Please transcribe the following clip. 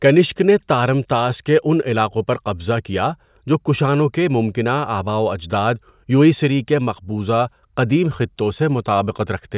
کنشک نے تارم طاس کے ان علاقوں پر قبضہ کیا جو کشانوں کے ممکنہ آباؤ اجداد یوئیژی کے مقبوضہ قدیم خطوں سے مطابقت رکھتے